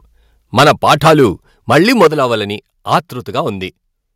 మన పాఠాలు మళ్ళీ మొదలవ్వాలని ఆతృతగా ఉంది.